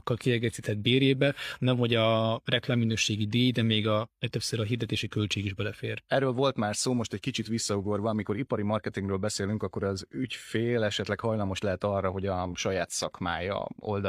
kiegészített bérébe, nem hogy a reklámminőségi díj, de még a, többször a hirdetési költség is belefér. Erről volt már szó, most egy kicsit visszaugorva, amikor ipari marketingről beszélünk, akkor az ügyfél esetleg hajlamos lehet arra, hogy a saját szakmája